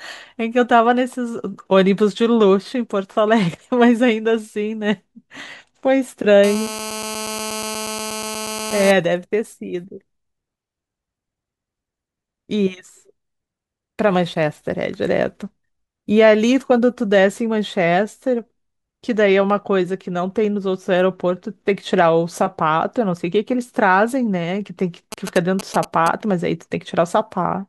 é que eu tava nesses ônibus de luxo em Porto Alegre, mas ainda assim, né? Foi estranho. É, deve ter sido. Isso, pra Manchester, é direto. E ali, quando tu desce em Manchester, Que daí é uma coisa que não tem nos outros aeroportos, tem que tirar o sapato, eu não sei o que que eles trazem, né? Que tem que, que fica dentro do sapato, mas aí tu tem que tirar o sapato